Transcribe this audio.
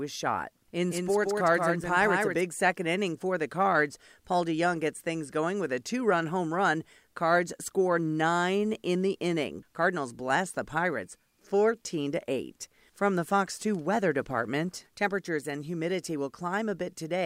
was shot. In sports cards and Pirates, a big second inning for the Cards. Paul DeJong gets things going with a two run home run. Cards score nine in the inning. Cardinals blast the Pirates 14 to 8. From the Fox 2 Weather Department, temperatures and humidity will climb a bit today,